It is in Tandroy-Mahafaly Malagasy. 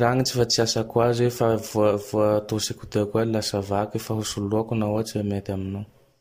ragnitse tsy asako azy igny fa voa-voatosiky teo koa lasa vaky fa ho soloako nao ohatse mety aminao.